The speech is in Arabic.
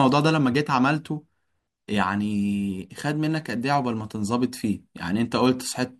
الموضوع ده لما جيت عملته يعني خد منك قد ايه عقبال ما تنظبط فيه يعني انت قلت صحيت